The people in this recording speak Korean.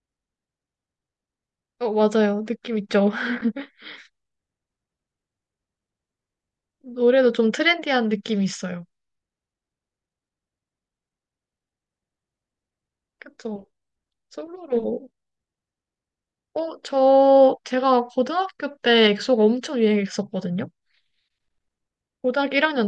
어, 맞아요. 느낌 있죠? 노래도 좀 트렌디한 느낌이 있어요. 그쵸? 솔로로. 어, 저, 제가 고등학교 때 엑소가 엄청 유행했었거든요. 고등학교 1학년